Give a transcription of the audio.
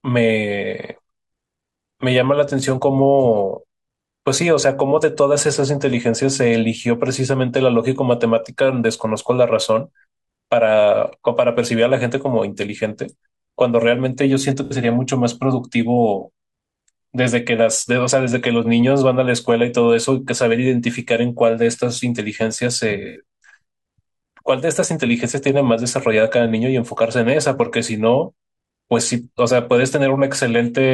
me, me llama la atención cómo, pues sí, o sea, cómo de todas esas inteligencias se eligió precisamente la lógico-matemática, desconozco la razón, para, co- para percibir a la gente como inteligente, cuando realmente yo siento sería mucho más productivo desde que las, de- o sea, desde que los niños van a la escuela y todo eso, que saber identificar en cuál de estas inteligencias se, cuál de estas inteligencias tiene más desarrollada cada niño y enfocarse en esa, porque si no, pues sí, o sea, puedes tener un excelente